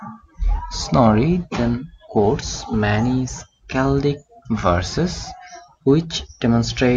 Snorri then quotes many skaldic verses which demonstrate